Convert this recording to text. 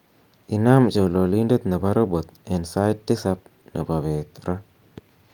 inam chololindet nebo robot en sait tisab nebo beet raa